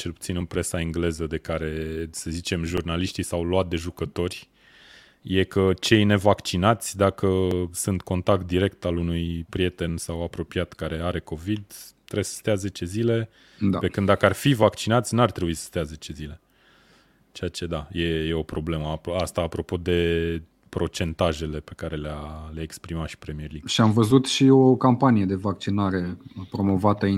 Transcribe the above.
cel puțin în presa engleză, de care, să zicem, jurnaliștii s-au luat de jucători, e că cei nevaccinați, dacă sunt contact direct al unui prieten sau apropiat care are COVID, trebuie să stea 10 zile, da. pe când dacă ar fi vaccinați, n-ar trebui să stea 10 zile. Ceea ce, da, e, e o problemă. Asta apropo de procentajele pe care le-a, le exprima și Premier League. Și am văzut și o campanie de vaccinare promovată